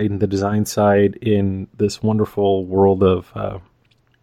and the design side in this wonderful world of uh,